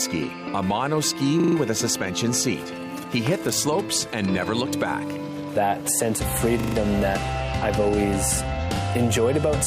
ski, a mono ski with a suspension seat. He hit the slopes and never looked back. That sense of freedom that I've always enjoyed about